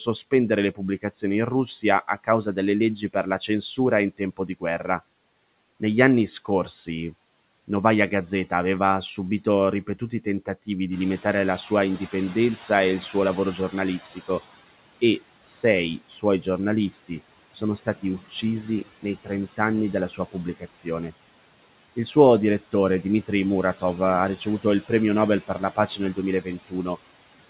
sospendere le pubblicazioni in Russia a causa delle leggi per la censura in tempo di guerra. Negli anni scorsi, Novaya Gazeta aveva subito ripetuti tentativi di limitare la sua indipendenza e il suo lavoro giornalistico e sei suoi giornalisti, sono stati uccisi nei 30 anni della sua pubblicazione. Il suo direttore, Dmitry Muratov, ha ricevuto il premio Nobel per la pace nel 2021.